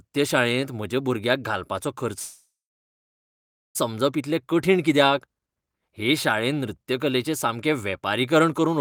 नृत्य शाळेंत म्हज्या भुरग्याक घालपाचो खर्च समजप इतलें कठीण कित्याक? हे शाळेन नृत्यकलेचें सामकें वेपारीकरण करून